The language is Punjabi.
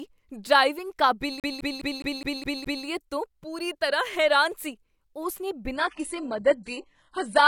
ਡ੍ਰਾਈਵਿੰਗ ਕਾਬਲੀਅਤ ਤੋਂ ਪੂਰੀ ਤਰ੍ਹਾਂ ਹੈਰਾਨ ਸੀ! ਉਸ ਨੇ ਬਿਨਾਂ ਕਿਸੇ ਮਦਦ ਦੇ ਹਜ਼ਾਰ ਮੀਲ